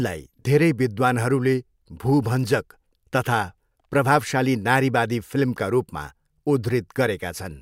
धेरै विद्वानहरूले भूभञ्जक तथा प्रभावशाली नारीवादी फिल्मका रूपमा उद्धृत गरेका छन्।